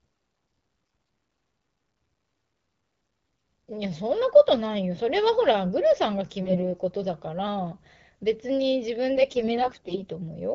いや、そんなことないよ。それはほら、グルさんが決めることだから、別に自分で決めなくていいと思うよ。